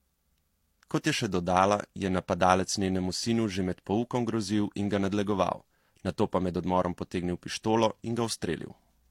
Kot je še dodala, je napadalec njenemu sinu že med poukom grozil in ga nadlegoval, nato pa med odmorom potegnil pištolo in ga ustrelil.